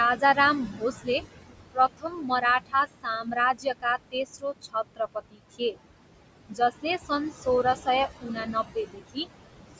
राजाराम भोस्ले प्रथम मराठा साम्राज्यका तेस्रो छत्रपति थिए, जसले सन् सोह्र सय उनानब्बेदेखि